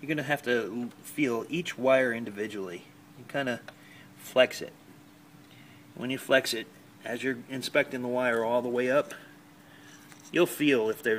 you're going to have to feel each wire individually and kind of flex it. When you flex it, as you're inspecting the wire all the way up, you'll feel if